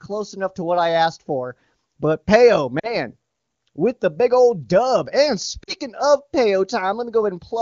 close enough to what I asked for. But Payo, man, with the big old dub. And speaking of Payo Time, let me go ahead and plug